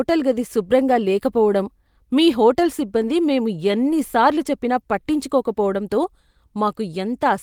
hotel గది శుభ్రంగా లేకపోవడం, మీ హోటల్ సిబ్బంది మేము ఎన్ని సార్లు చెప్పినా పట్టించుకోక పోవడంతో మాకు ఎంత